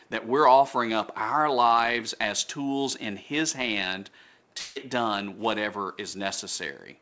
that we're offering up our lives as tools in His hand to get done whatever is necessary.